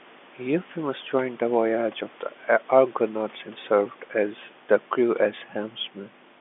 Euphemus joined the voyage of the Argonauts, and served the crew as helmsman.